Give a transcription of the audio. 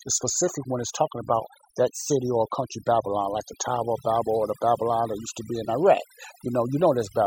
is specific, when it's talking about that city or country Babylon, like the Tower of Babel or the Babylon that used to be in Iraq, you know, you know that's